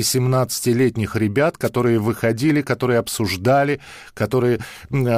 16-17-летних ребят, которые выходили, которые обсуждали, которые...